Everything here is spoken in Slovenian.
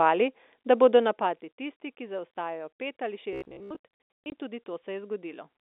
da bodo napadli tisti, ki zaostajajo pet ali šest minut in tudi to se je zgodilo.